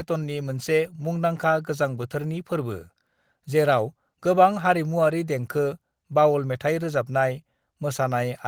मोनसे मुंदांखा गोजां बोथोरनि फोरबो, जेराव गोबां हारिमुआरि देंखो, बाउल मेथाइ रोजाबनाय, मोसानाय